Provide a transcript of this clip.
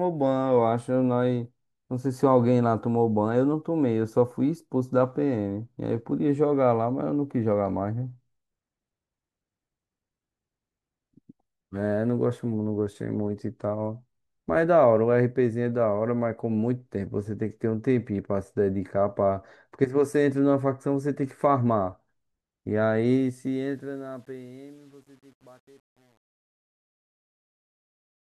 banho, eu acho. Nós, não sei se alguém lá tomou banho, eu não tomei, eu só fui expulso da PM. E aí eu podia jogar lá, mas eu não quis jogar mais, né? É, não gosto, mu- não gostei muito e tal. Mas é da hora, o RPzinho é da hora, mas com muito tempo. Você tem que ter um tempinho pra se dedicar pra... Porque se você entra numa facção, você tem que farmar. E aí, se entra na PM, você tem que bater ponto. E é um negócio complicadinho,